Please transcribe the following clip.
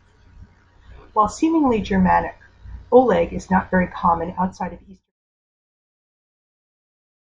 While seemingly Germanic, "Oleg" is not very common outside of Eastern European countries.